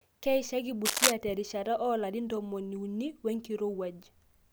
keishaki Busia te rishata oo larin ntomoni uni we nkirowuaj